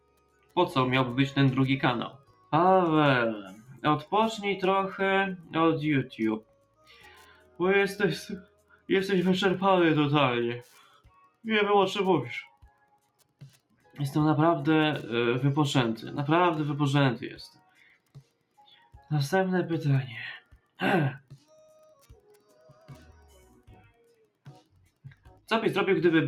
Po co miałby być ten drugi kanał? Paweł, odpocznij trochę od YouTube. Bo jesteś, jesteś wyczerpany totalnie. Nie wiem o czym mówisz. Jestem naprawdę y, wypoczęty. Naprawdę wypoczęty jestem. Następne pytanie. Co byś zrobił, gdyby